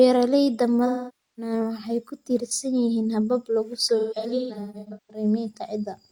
Beeralayda waxay ku tiirsan yihiin habab lagu soo celinayo bacriminta ciidda.